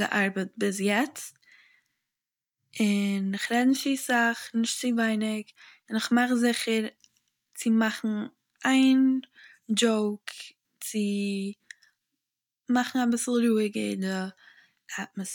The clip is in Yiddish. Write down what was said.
געארבעט ביז יעצט און איך רעד נישט צו סאך נישט צו ווייניג און איך מאך זיכער צו מאכן איין דזשאוק צו מאכן א ביסל ראגער די אטמאספער